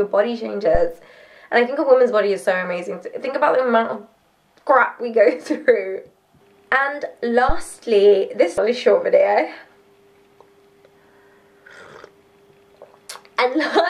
your body changes and I think a woman's body is so amazing think about the amount of crap we go through and lastly this bloody short video And